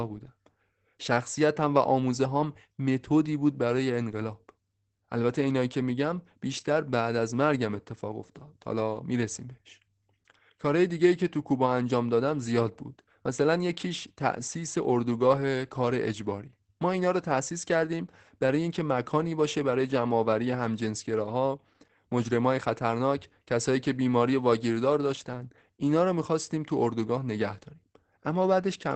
بودم شخصیتم و آموزه هم متدی بود برای انقلاب البته اینایی که میگم بیشتر بعد از مرگم اتفاق افتاد حالا میرسیم بهش کارهای دیگه ای که تو کوبا انجام دادم زیاد بود مثلا یکیش تأسیس اردوگاه کار اجباری ما اینا رو تأسیس کردیم برای اینکه مکانی باشه برای جمعآوری همجنسگراها مجرمای خطرناک کسایی که بیماری واگیردار داشتن اینا رو میخواستیم تو اردوگاه نگه داریم اما بعدش کم